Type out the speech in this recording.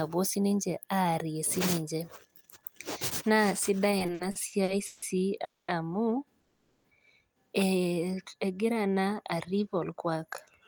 naapuo sininche aarie sininche. Naa sidai inia siai sii amu, ekira sii arrip orkuak